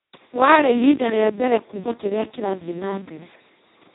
warĩ ibida rĩa mbere kuuga kĩria kirathii na mbere